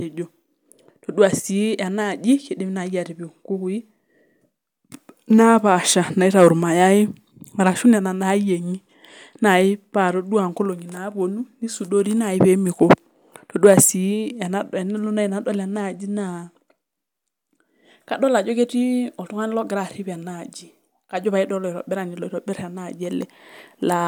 todua sii naaji enaaji keidim ataaa enkaji oonkukui naapasha naitayu irmayai ashuu nena naayieng'i naaji paa todua inkolong'i naapuonu neisudori peemeiko todua sii tenakotu naaji nadol enaaji naa kadol ajo ketii oltung'ani ogira arip enaaji kajo pae doi kolaitabirani lenaaji ele laa